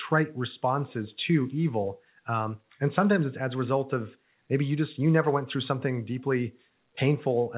trite responses to evil. Um, and sometimes it's as a result of maybe you just you never went through something deeply painful